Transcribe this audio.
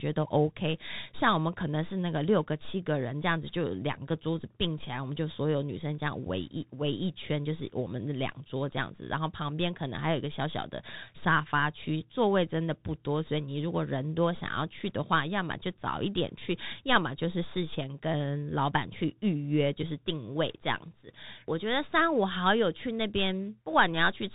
觉得都 OK。像我们可能是那个六个七个人这样子，就有两个桌子并起来，我们就所有女生这样围一围一圈，就是我们的两桌这样子。然后旁边可能还有一个小小的沙发区，座位真的不多，所以你如果人多想要去的话，要么就早一点去，要么就是事前跟老板去预约，就是定位这样子。我觉得三五好友去那边，不管你要去